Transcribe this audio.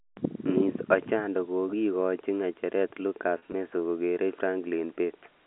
Ms Ochando kokikochi ngecheret Lucas Meso kokerei Franklin Bett.